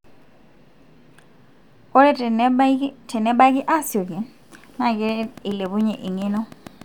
ore tenebaaki asioki na keret ailepunyie engeno.